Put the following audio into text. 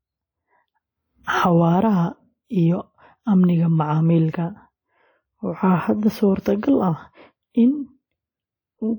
xawaaraha, iyo amniga macaamilka. Waxaa hadda suurtagal ah in